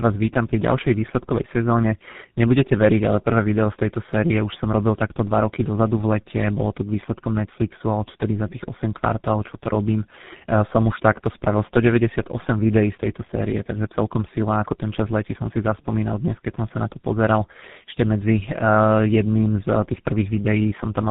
vás vítam pri ďalšej výsledkovej sezóne. Nebudete veriť, ale prvé video z tejto série už som robil takto 2 roky dozadu v lete, bolo to k výsledkom Netflixu a odvtedy za tých 8 kvartálov, čo to robím, eh, som už takto spravil 198 videí z tejto série, takže celkom sila, ako ten čas letí som si zaspomínal dnes, keď som sa na to pozeral. Ešte medzi eh, jedným z tých prvých videí som tam